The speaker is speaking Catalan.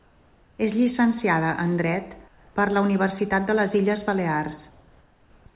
És llicenciada en Dret per la Universitat de les Illes Balears.